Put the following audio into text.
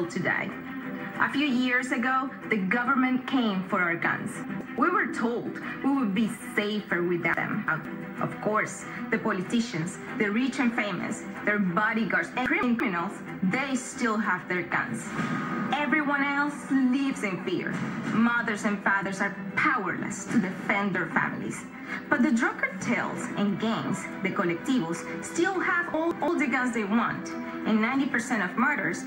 today. A few years ago, the government came for our guns. We were told we would be safer without them. Of course, the politicians, the rich and famous, their bodyguards and criminals, they still have their guns. Everyone else lives in fear. Mothers and fathers are powerless to defend their families. But the drug cartels and gangs, the colectivos, still have all the guns they want, and 90% of murders